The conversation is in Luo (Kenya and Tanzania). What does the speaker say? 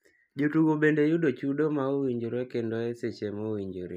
Jotugo bende yudo chudo ma owinjore kendo e seche ma owinjore.